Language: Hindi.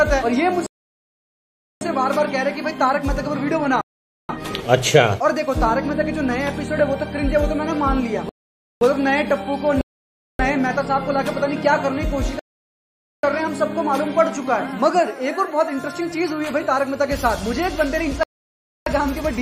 है और ये मुझसे बार बार कह रहे की भाई तारक मेहता के ऊपर वीडियो बना अच्छा और देखो तारक मेहता के जो नए एपिसोड है वो तो क्रिंज है वो तो मैंने मान लिया वो लोग नए टप्पू को नए मेहता साहब को लाकर पता नहीं क्या करने की कोशिश कर रहे हम सबको मालूम पड़ चुका है मगर एक और बहुत इंटरेस्टिंग चीज हुई है भाई तारक मेहता के साथ मुझे एक बंदे ने इंस्टाग्राम के ऊपर